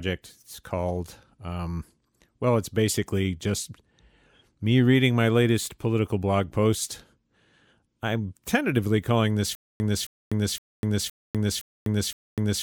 project. It's called. Um, well, it's basically just me reading my latest political blog post. I'm tentatively calling this